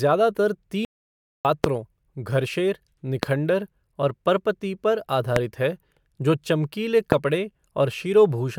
ज़्यादातर तीन पात्रों, घरशेर, निखंडर और परपति पर आधारित है, जो चमकीले कपड़े और शिरोभूषण